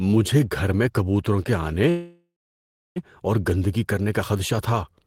مجھے گھر میں کبوتروں کے آنے اور گندگی کرنے کا خدشہ تھا